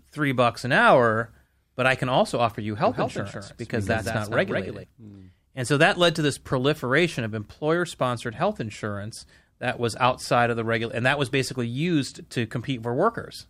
three bucks an hour, but I can also offer you health insurance because mm. that's not regulated. Mm. And so that led to this proliferation of employer sponsored health insurance that was outside of the regular and that was basically used to compete for workers